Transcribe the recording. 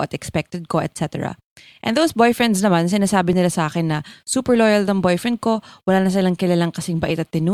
at expected ko, etc. And those boyfriends naman, sinasabi nila sa akin na super loyal ng boyfriend ko, wala na silang kilalang kasing bait at